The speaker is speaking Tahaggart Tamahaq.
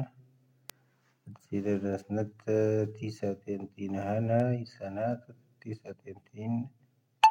ⵙⵉⴷⴰⴷⴰⵙⴰⵏⴰⵜ ⵜⵉⵙⴰⵜⴻⵏⴷⵉⵏⵀⴰⵏⴰ. ⵉⵙⴰⵏⴰⵜⴰⴷ ⵜⵉⵙⴰⵜⴻⵏⴷⵉⵏ.